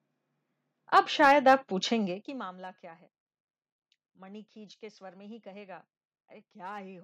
अब शायद आप पूछेंगे कि मामला क्या है मणि खींच के स्वर में ही कहेगा अरे क्या ही